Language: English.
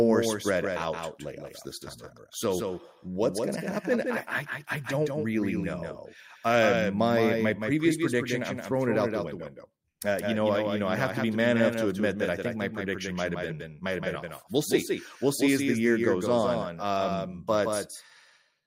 more spread out layoffs this time around. So what's going to happen I, I, I don't really know uh my my previous prediction i'm throwing it out the window uh, you know, I, you know, I have to be man enough to admit that I think my prediction might have been might have been off. We'll see. We'll see as the year goes on. Um, but